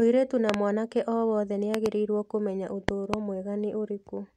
Mũirĩtu na mwanake o wothe nĩ agĩrĩirũo kũmenya ũtũũro mwega nĩ ũrĩkũ.